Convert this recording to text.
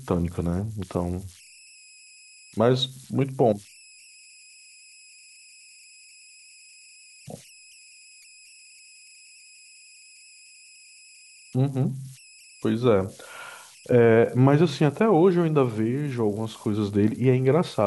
britânica, né? Então, mas muito bom. Uhum, pois é. É, mas assim, até hoje eu ainda vejo algumas coisas dele e é engraçado,